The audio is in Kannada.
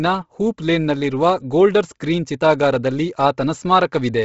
ಹೂಪ್ ಲೇನ್ನಲ್ಲಿರುವ ಗೋಲ್ಡರ್ಸ್ ಗ್ರೀನ್ ಚಿತಾಗಾರದಲ್ಲಿ ಆತನ ಸ್ಮಾರಕವಿದೆ.